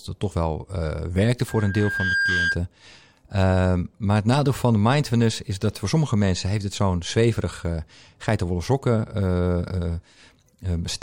toch wel werkte voor een deel van de cliënten. Ehm, maar het nadeel van de mindfulness is dat voor sommige mensen heeft het zo'n zweverig uh, geitenwolle sokken uh, uh,